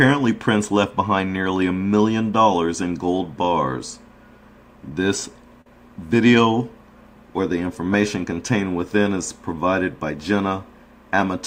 Apparently Prince left behind nearly a million dollars in gold bars. This video or the information contained within is provided by Jenna